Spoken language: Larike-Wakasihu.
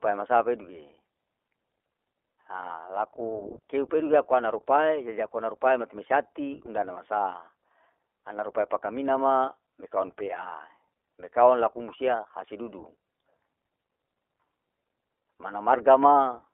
rupai masa peduke, ha laku kedu kedu aku ana rupae, ana rupae mati masati undana masaa, ana rupae pakamina ma mekawan peai, mekawan laku musia hasidudu, mana marga ma